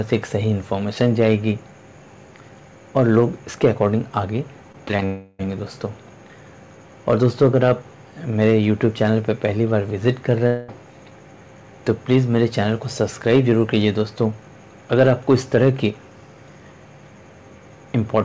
पास एक सही इन्फॉर्मेशन जाएगी और लोग इसके अकॉर्डिंग आगे प्लान पाएंगे दोस्तों और दोस्तों अगर आप मेरे यूट्यूब चैनल पर पहली बार विज़िट कर रहे तो प्लीज़ मेरे चैनल को सब्सक्राइब जरूर कीजिए दोस्तों अगर आपको इस तरह की इम्पॉर्टेंट